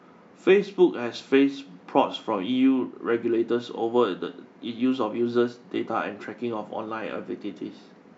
Facebook has faced probes from E U regulators over its use of user data and tracking of online activities